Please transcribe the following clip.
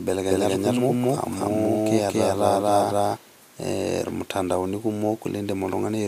enkibelekenyat kumok amu kiata taata e irmutandaoni kumok oleng lindim oltungani